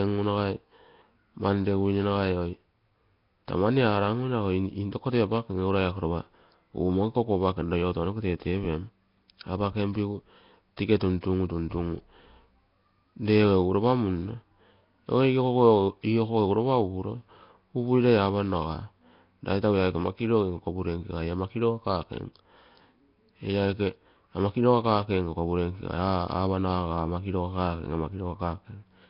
nagai mani regu nagai lopa mani aranguine intoko to apakem, egu rai umo nke koku apakenno roi ogo touneke. Tetepem, apakempigu teege tuntungu, tuntungu ree ogo egu loba munno, oge igokogo egu lopa upuro, upuirai apanno rai tagu ia aike roba kirogem kopurenke, rai ee ama kirogekakem, ee aike ama kirogakem, ama kirogakem.